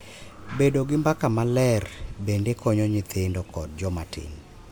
Bedo gi mbaka maler bende konyo nyithindo kod joma tin .